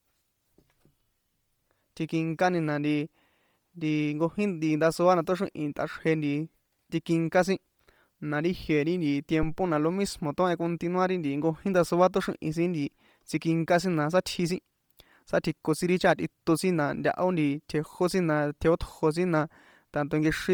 tjikinkáni na nti nti nkojin ndasoa na tóxrihi̱n tꞌaxrje nti tikinká sin na ri ijie tiempo na lo mismo tóhen continuar nkojín ndasoa tóxrihi̱n tsikinká sin na sátji sin sátjiko sin ri chajan tꞌiton sin na ntaho nti tjejó sin na tjejótjo sin na tanto nkexrin